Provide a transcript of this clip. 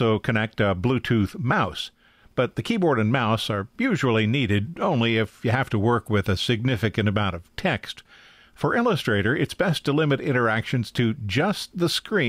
connect a Bluetooth mouse, but the keyboard and mouse are usually needed only if you have to work with a significant amount of text, for Illustrator, it's best to limit interactions to just the screen